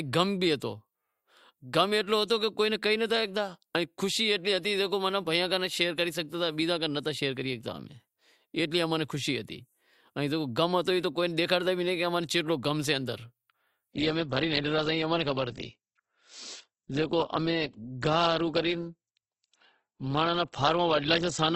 غم بھی ہتو، غم ایتلو ہتو کہی کناں کہے ناں سگھتا، خوشی ایتلی ہتی کہ بھایاں کناں شیئر کرے شگتا، ایتلی اماں ناں خوشی ہتی، ان غم کے ناں نتھی کاہتا کہ چیتلو اماں میں غم سے، ای اماں ناں خبر ہتی، جیکو اماں گاہ کری، روڈ متھے سڑتا